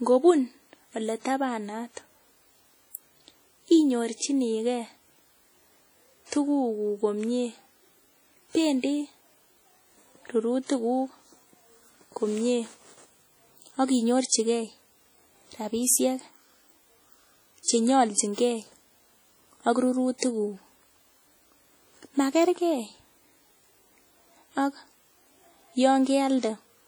ngobun oleitabanat inyorchinigee tuguk komie bendi rurutiguk komie akinyorchike rapisiek chenyolchingee ak rurutiguk ,makerkee ak yan kealde